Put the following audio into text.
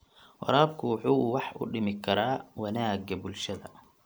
Waraabku wuxuu wax u dhimi karaa wanaagga bulshada.